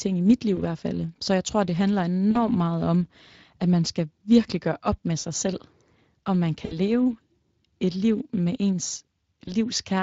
ting i mit liv i hvert fald. Så jeg tror, det handler enormt meget om, at man skal virkelig gøre op med sig selv, om man kan leve et liv med ens livs